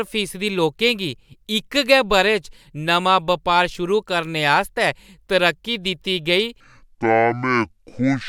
फीसदी लोकें गी इक गै बʼरे च नमां बपार शुरू करने आस्तै तरक्की दित्ती गेई तां में खुश